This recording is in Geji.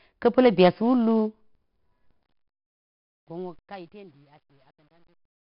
ka̱ pa̱l byas wullu gon wo kai ten dii atl ge aka̱ nda mbit